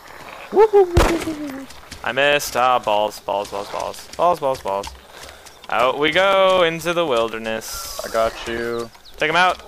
I missed. Ah, balls, balls, balls, balls. Balls, balls, balls. Out we go into the wilderness. I got you. Take him out.